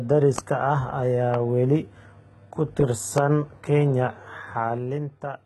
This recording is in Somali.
deriska ah ayaa weli ku tiirsan Kenya xallinta